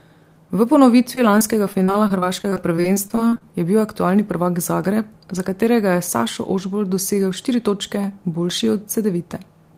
V ponovitvi lanskega finala hrvaškega prvenstva je bil aktualni prvak Zagreb, za katerega je Sašo Ožbolt dosegel štiri točke, boljši od Cedevite.